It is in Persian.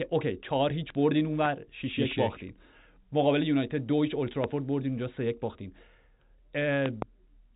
اوکی چهار هیچ بردین اونور 6 یک باختین مقابل یونایتد دو هیچ اولترافورد بردین اونجا سه یک باختین